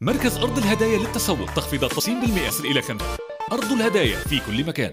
مركز أرض الهدايا للتسوق تخفيضات تصل إلى 50% أرض الهدايا في كل مكان